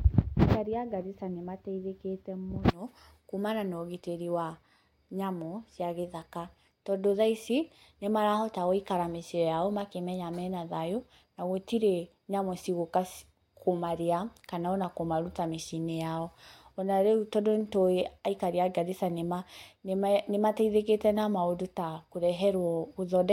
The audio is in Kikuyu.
Aikari a Garissa nimateithĩkĩte mũno kumana na ũgitĩri wa nyamũ cia gĩthaka. Tondũ thaa ici nĩmarahota gũikara mĩciĩ yao makĩmenya mena thayũ, na gũtirĩ nyamũ cigũka kũmarĩa, kana ona kũmaruta mĩciĩ-inĩ yao. Ona rĩu tondũ nitũĩ aikari ya Garissa nĩmateithĩkĩte na maũndũ ta gũthondekerwo